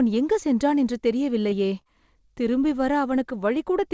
எங்கு சென்றான் என்று தெரியவில்லையே.. திரும்பி வர அவனுக்கு வழி கூட